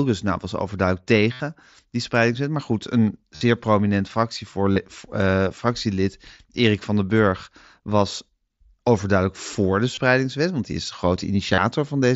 nou was overduidelijk tegen die spreidingswet. Maar goed, een zeer prominent fractievoor eh, fractielid, Erik van den Burg, was overduidelijk voor de spreidingswet, want die is de grote initiator van deze